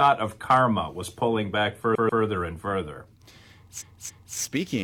of karma was pulling back further and further. Speaking